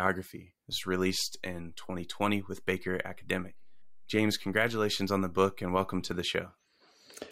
biography. was released in 2020 with Baker Academic. James, congratulations on the book and welcome to the show.